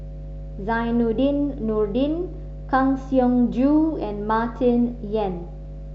Zainudin Nordin Kang Siong Joo and Martin Yan